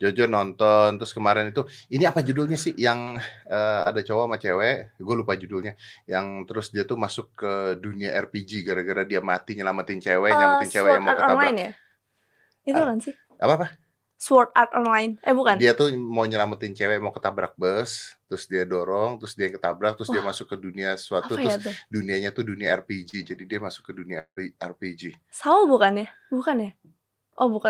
Jojo nonton terus kemarin itu ini apa judulnya sih yang uh, ada cowok sama cewek gue lupa judulnya yang terus dia tuh masuk ke dunia RPG gara-gara dia mati nyelamatin cewek uh, nyelamatin cewek yang mau ketabrak ya? itu kan sih apa apa Sword Art Online. Eh bukan. Dia tuh mau nyelamatin cewek mau ketabrak bus, terus dia dorong, terus dia ketabrak, terus Wah. dia masuk ke dunia suatu ya terus ya dunianya tuh dunia RPG. Jadi dia masuk ke dunia RPG. Sama bukan ya? Bukan ya? Oh bukan